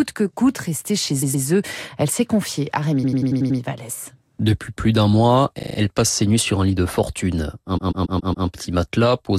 que coûte rester chez eux. Elle s'est confiée à Rémi Vallès. Depuis plus d'un mois, elle passe ses nuits sur un lit de fortune. Un petit matelas posé